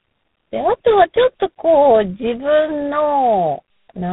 で、あとはちょっとこう、自分の、な